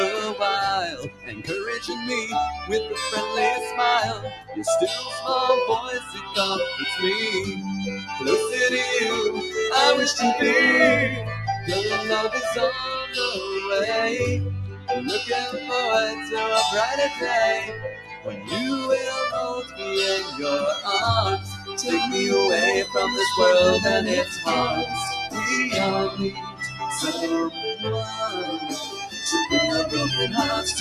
the while, encouraging me with a friendly smile. Your still small voice, it comforts me. world and it's hard.